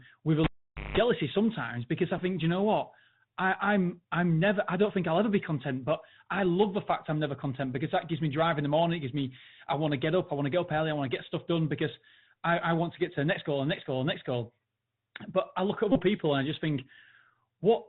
with a jealousy sometimes because I think, do you know what? I, I'm I'm never I don't think I'll ever be content, but I love the fact I'm never content because that gives me drive in the morning. It gives me I want to get up, I want to get up early, I want to get stuff done because I, I, want to get to the next goal, the next goal, the next goal but I look at other people and I just think, what